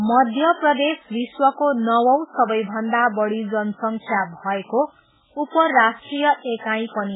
मध्य प्रदेश विश्वको नवौँ सबैभन्दा बढी जनसङ्ख्या भएको उप राष्ट्रिय एकाइ पनि